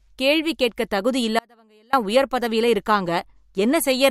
கேள்வி கேட்க தகுதி எல்லாம் உயர்பதவியில இருக்காங்க என்ன செய்றது?